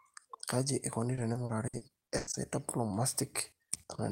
kaji eikoni teneing'urari eSideroblastic